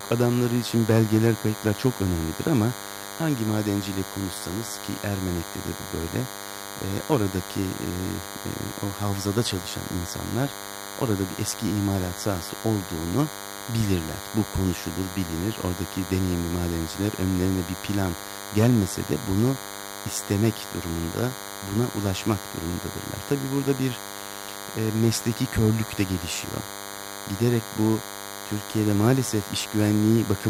adamları için belgeler, kayıtlar çok önemlidir ama hangi madenciyle konuşsanız ki Ermenek'te de bu böyle. E, oradaki o havzada çalışan insanlar orada bir eski imalat sahası olduğunu bilirler. Bu konuşulur, bilinir. Oradaki deneyimli madenciler önlerine bir plan gelmese de bunu istemek durumunda, buna ulaşmak durumundadırlar. Tabi burada bir e, mesleki körlük de gelişiyor. Giderek bu Türkiye'de maalesef iş güvenliği